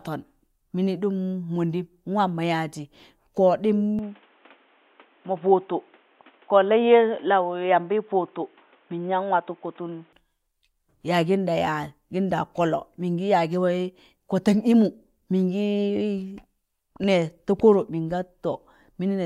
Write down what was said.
watọn mịnị ɗum mọndịm mwam ma yaịzị kọɗịịm mọ pụtọ kọt laị laụ yambị mọ pụtọ mịnyam watọ kọtụn yaagịn da yaịz gịnda kọllọ mịngị yaịzgị waị kwatụn ịmụ mingị nẹẹ ta kọrọ mịnga to mịnị nẹ